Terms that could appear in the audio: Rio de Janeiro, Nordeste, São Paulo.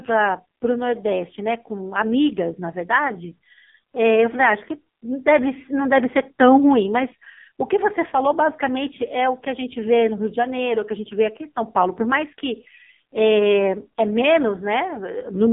para o Nordeste, né, com amigas, na verdade, é, eu falei, "Ah, acho que não deve, não deve ser tão ruim, mas o que você falou basicamente é o que a gente vê no Rio de Janeiro, o que a gente vê aqui em São Paulo, por mais que é, é menos, né, número